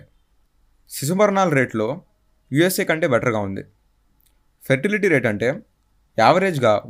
శిశుమరణాల రేట్లో యుఎస్ఏ కంటే బెటర్గా ఉంది ఫెర్టిలిటీ రేట్ అంటే యావరేజ్గా